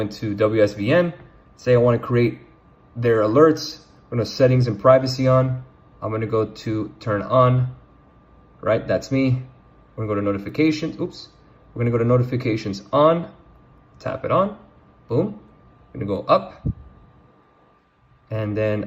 went to WSVN. Say I want to create their alerts. I'm going to settings and privacy on. I'm going to go to turn on, right? That's me. We're going to go to notifications. Oops. We're going to go to notifications on. Tap it on. Boom. I'm going to go up. And then